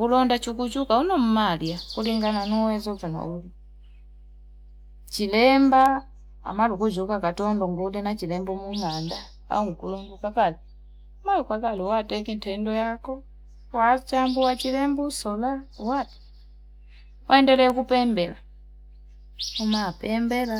ukuluwandu chuku chuku auna mmalia kulingana na uwezo kwa nauli chilemba amaluguza katondo nguli na chilemba umanda au nkulongu kwa kazi nae kwanza nteki tende yako waachambua chilembuso lo watu aendelee kupembela kumapembe kumapembela